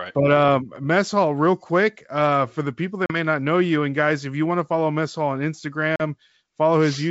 Right. But um, mess hall, real quick, uh, for the people that may not know you, and guys, if you want to follow mess hall on Instagram, follow his